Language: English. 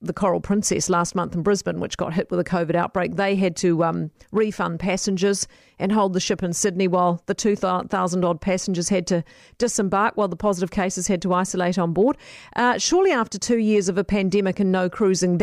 the Coral Princess, last month in Brisbane, which got hit with a COVID outbreak. They had to um, refund passengers and hold the ship in Sydney while the 2,000 odd passengers had to disembark while the positive cases had to isolate on board. Uh, surely, after two years of a pandemic and no cruising,